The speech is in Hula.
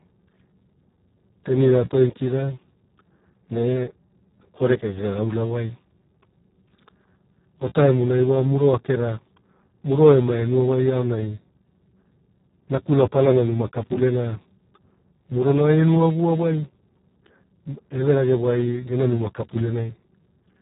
tenira, twentira ne korekeke gaula wai votaimunai muro akera muro ema Nakula Palana mnuma kapulenai murona einu avua wai everage wai gena numa kapulenai